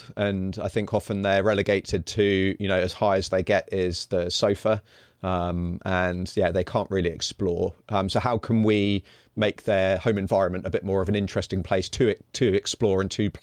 and i think often they're relegated to you know as high as they get is the sofa um, and yeah they can't really explore um, so how can we make their home environment a bit more of an interesting place to to explore and to